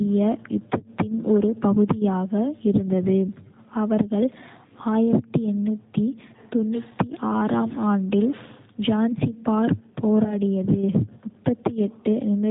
யுத்தத்தின் ஒரு பகுதியாக இருந்தது; அவர்கள் ஆம் ஆண்டில் ஜான்சிபார் போராடியது,